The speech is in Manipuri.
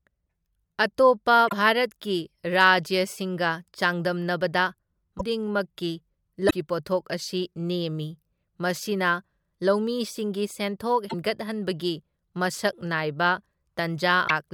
ꯑꯇꯣꯞꯄ ꯚꯥꯔꯠꯀꯤ ꯔꯥꯖ꯭ꯌꯁꯤꯡꯒ ꯆꯥꯡꯗꯝꯅꯕꯗ ꯈꯨꯗꯤꯡ ꯃꯛꯀꯤ ꯄꯣꯠꯊꯣꯛ ꯑꯁꯤ ꯅꯦꯝꯃꯤ, ꯃꯁꯤꯅ ꯂꯧꯃꯤꯁꯤꯡꯒꯤ ꯁꯦꯟꯊꯣꯛ ꯍꯦꯟꯒꯠꯍꯟꯕꯒꯤ ꯃꯁꯛ ꯅꯥꯏꯕ ꯇꯥꯟꯖꯥ ꯇꯥꯛꯂꯤ꯫